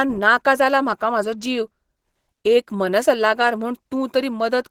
नाका जाला म्हाका म्हाजो जीव. एक मनसल्लागार म्हूण तूं तरी मदत